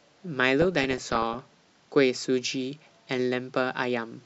Milo Dinosaur Kuih Suji and Lemper Ayam